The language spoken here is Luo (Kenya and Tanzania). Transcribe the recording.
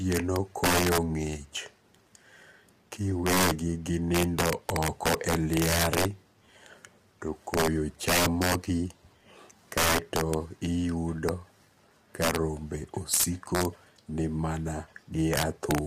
otieno koyo ngi'ch, kiwegi ginindo oko e liare too koyo chamogi kaeto iyudo ka rombe osiko gi mana gi othunga,